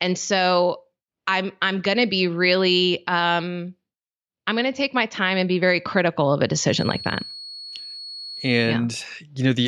And so I'm I'm going to be really um, I'm going to take my time and be very critical of a decision like that. And yeah. you know the